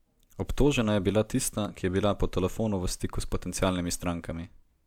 Obtožena je bila tista, ki je bila po telefonu v stiku s potencialnimi strankami.